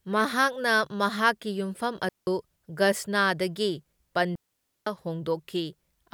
ꯃꯍꯥꯛꯅ ꯃꯍꯥꯛꯀꯤ ꯌꯨꯝꯐꯝ ꯒꯖꯅꯥꯗꯒꯤ ꯄꯟꯖꯥꯕꯇ ꯍꯣꯡꯗꯣꯛꯈꯤ,